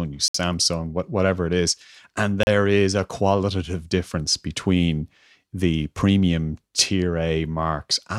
new Samsung, what, whatever it is. And there is a qualitative difference between the premium tier A marks.